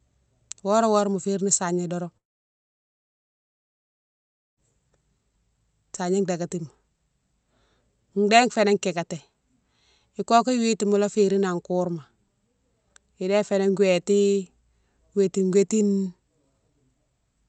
horé mo férine sahigna doron, sahigna dakatine déne fénan kikati, ikokou witi mola férine an kourma idé fénan gouwéti wétine wétine